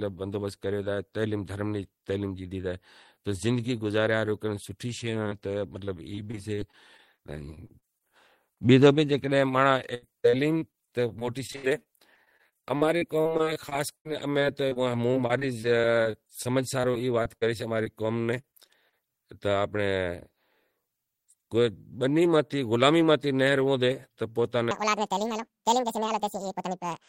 دھرم نی تعلیم آلی زائے، زندگی گزارا ہاروں ای بھی سوٹھی شے سے۔ بیزو بھی مانڑاں تعلیم بھی ہیک موٹی چیز اے ہوں تو ماں ری سمجھ ساروں ای وات کریش کہ اماری قوم تہ آنپڑے کوئی بنی ماتھے غلامی ماتھے ناں رہو، آپرے اولاد نیں تعلیم آلو۔